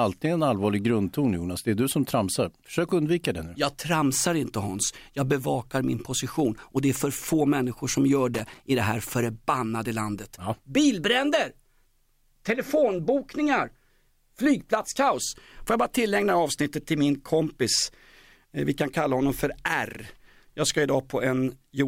alltid en allvarlig grundton Jonas. Det är du som tramsar. Försök undvika det nu. Jag tramsar inte Hans. Jag bevakar min position och det är för få människor som gör det i det här förbannade landet. Ja. Bilbränder! Telefonbokningar! Flygplatskaos! Får jag bara tillägna avsnittet till min kompis. Eh, vi kan kalla honom för R. Jag ska idag på en